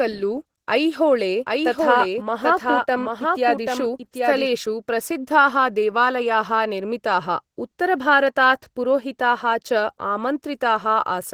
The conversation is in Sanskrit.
ऐहोळे, तथा महाकूटम् इत्यादिषु स्थलेषु प्रसिद्धाः देवालयाः निर्मिताः, उत्तरभारतात् पुरोहिताः च आमन्त्रिताः आसन्।